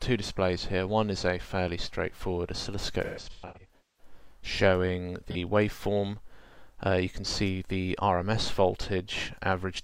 two displays here. One is a fairly straightforward oscilloscope display showing the waveform uh, you can see the RMS voltage averaged